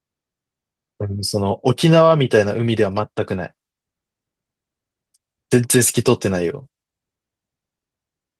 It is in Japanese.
うんその、沖縄みたいな海では全くない。全然透き通ってないよ。